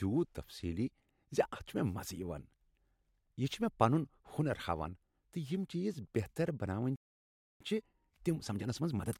تیُوت تفصیلی ز اتھ چھ مےٚ مزٕ یوان۔ یہ چھ مےٚ پنن ہنر ہاوان تہٕ یم چیز بہتر بناوٕنۍ چھ تم سمجنس منز مدد